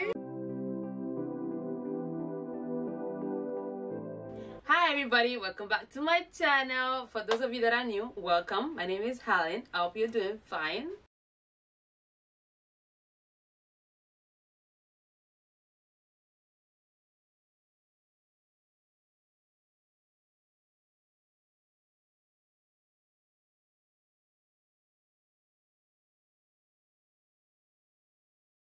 hi everybody welcome back to my channel for those of you that are new welcome my name is Helen I hope you're doing fine